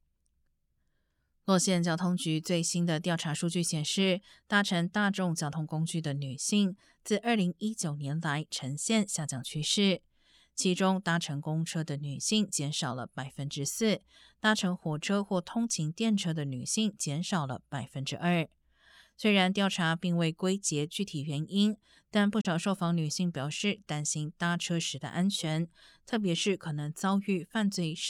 洛县交通局最新的调查数据显示，搭乘大众交通工具的女性自二零一九年来呈现下降趋势。其中，搭乘公车的女性减少了百分之四，搭乘火车或通勤电车的女性减少了百分之二。虽然调查并未归结具体原因，但不少受访女性表示担心搭车时的安全，特别是可能遭遇犯罪事